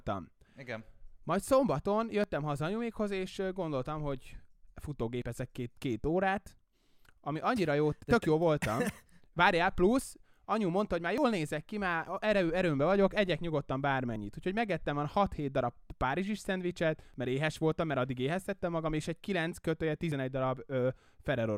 voltam. Igen. Majd szombaton jöttem haza anyumékhoz, és gondoltam, hogy futógépezek két, két órát, ami annyira jó, tök jó voltam. Várjál, plusz anyu mondta, hogy már jól nézek ki, már erő, erőmbe vagyok, egyek nyugodtan bármennyit. Úgyhogy megettem a 6-7 darab párizsi szendvicset, mert éhes voltam, mert addig éheztettem magam, és egy 9 kötője 11 darab ö,